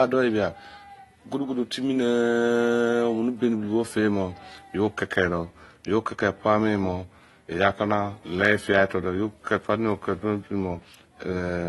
da emi kodo ok odo timi ne eh une bami bo famuye yoleke do yo keke pain-mo ya kana le fiai tuwu ye ke mu kpe